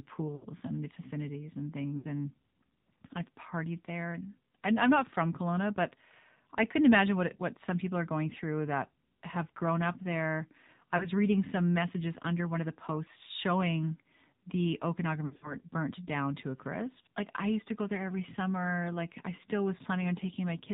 pools and the facilities and things. And I've partied there. I'm not from Kelowna, but I couldn't imagine what, it, what some people are going through that have grown up there. I was reading some messages under one of the posts showing the Okanagan Resort burnt down to a crisp. Like I used to go there every summer. Like I still was planning on taking my kids